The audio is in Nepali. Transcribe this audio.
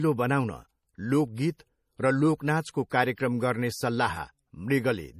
बनाउन लोकगीत र लोकनाचको कार्यक्रम गर्ने सल्लाह मृगले